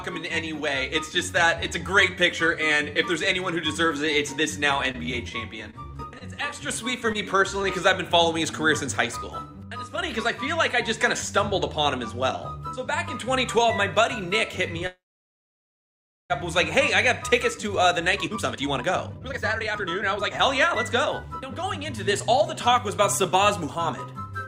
him in any way. It's just that it's a great picture, and if there's anyone who deserves it, it's this now NBA champion. And it's extra sweet for me personally because I've been following his career since high school. And it's funny because I feel like I just kind of stumbled upon him as well. So back in 2012, my buddy Nick hit me up and was like, hey, I got tickets to uh, the Nike Hoop Summit. Do you want to go? It was like a Saturday afternoon, and I was like, hell yeah, let's go. Now, going into this, all the talk was about Shabazz Muhammad.